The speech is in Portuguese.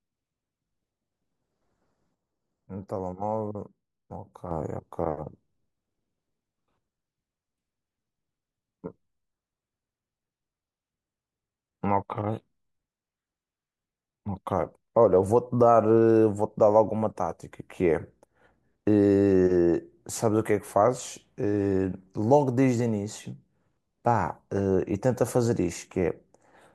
No telemóvel. Ok, ok. Ok, Ok. Olha, eu vou-te dar, eh, vou-te dar logo uma tática que é, eh, sabes o que é que fazes? Eh, logo desde o início, pá, eh, e tenta fazer isto, que é